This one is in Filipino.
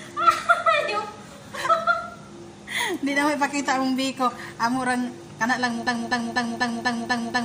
Hindi na may pakita ang biko. Amurang kana lang